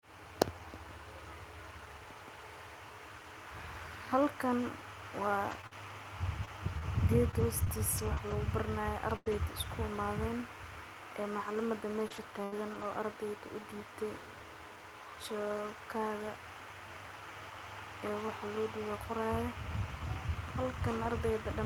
Halkan waa geed hoostisa wax lagu baranayo ardayda ay iskugu imadheen ee macalimaada meesha tagaan oo ardayda udibtay chalka kaga oo wax loo dibe qoraya. Halkan ardyda